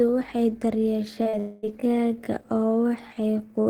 waxay daryeeshaa digaagga oo waxay quudisaa